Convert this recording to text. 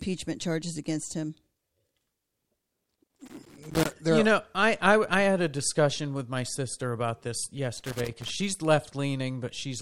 impeachment charges against him. You know, I, I, I had a discussion with my sister about this yesterday because she's left leaning, but she's